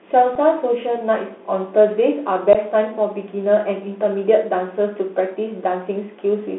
salsa social nights on Thursdays are best time for beginner and intermediate dancers to practice dancing skills with